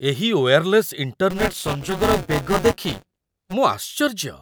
ଏହି wireless internet ସଂଯୋଗର ବେଗ ଦେଖି ମୁଁ ଆଶ୍ଚର୍ଯ୍ୟ।